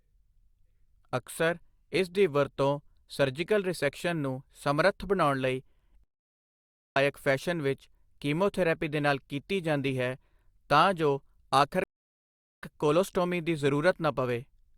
ਅਕਸਰ, ਇਸ ਦੀ ਵਰਤੋਂ ਸਰਜੀਕਲ ਰਿਸੈਕਸ਼ਨ ਨੂੰ ਸਮਰੱਥ ਬਣਾਉਣ ਲਈ ਸਹਾਇਕ ਫੈਸ਼ਨ ਵਿੱਚ ਕੀਮੋਥੈਰੇਪੀ ਦੇ ਨਾਲ ਕੀਤੀ ਜਾਂਦੀ ਹੈ, ਤਾਂ ਜੋ ਆਖਰਕਾਰ ਇੱਕ ਕੋਲੋਸਟੋਮੀ ਦੀ ਜ਼ਰੂਰਤ ਨਾ ਪਵੇ।